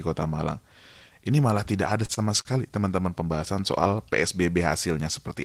Kota Malang. Ini malah tidak ada sama sekali teman-teman pembahasan soal PSBB hasilnya seperti